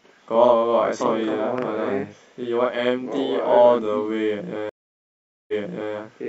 got got got I saw already see !wah! empty all the way ya ya